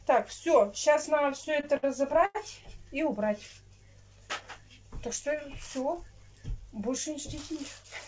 так, все. Сейчас надо все это разобрать и убрать. Так что все. Больше не ждите